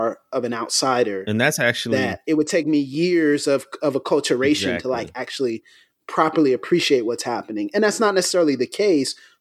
of an outsider. And that's actually that it would take me years of of acculturation exactly. to like actually properly appreciate what's happening. And that's not necessarily the case,